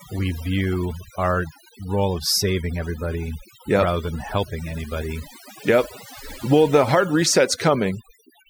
we view our role of saving everybody yep. rather than helping anybody Yep. Well, the hard reset's coming,